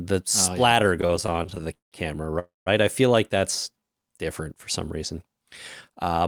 the splatter oh, yeah. goes onto the camera, right? I feel like that's different for some reason. Uh,